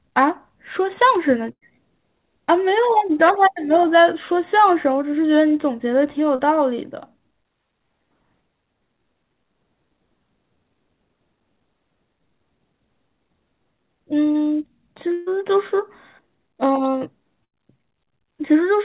啊，说相声的啊，没有啊，你刚才也没有在说相声，我只是觉得你总结的挺有道理的。嗯，其实就是，嗯。其实就是